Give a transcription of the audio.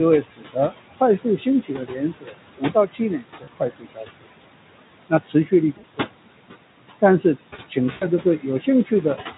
会使得快速兴起的连锁五到七年就快速消失，那持续力就不准了。但是，请座各位有兴趣的